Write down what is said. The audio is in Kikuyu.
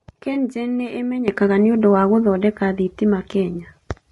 KenGen nĩ ĩmenyekaga nĩ ũndũ wa gũthondeka thitima Kenya.